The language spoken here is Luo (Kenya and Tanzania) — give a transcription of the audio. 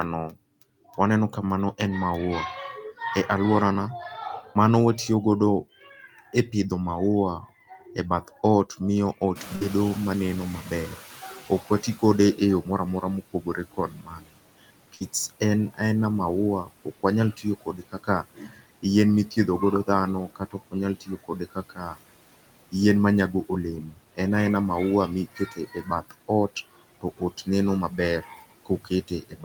no, waneno ka mano en maua. E alworana, mano watiyo godo e pidho maua e bath ot, miyo ot bedo maneno maber. Ok wati kode e yo moramora mopogore kod mano. Nikech en en maua, okwanyal tiyo kode kaka yien mithiedho godo dhano, kata okwanyal tiyo kode kaka yien ma nyago olem. En aena maua miketo e bath ot to ot neno maber koket e bathe.